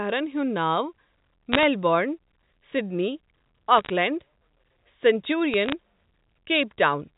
شہرَن ہُند ناو Melbourne, Sydney, Auckland, Centurion, Cape Town.